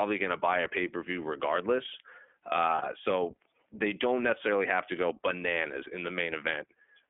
probably gonna buy a pay per view regardless. Uh, so they don't necessarily have to go bananas in the main event